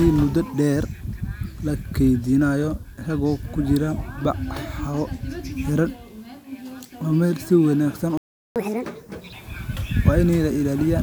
iyo mudo deer, ayago kujira bac xiran, in la ilaaliyo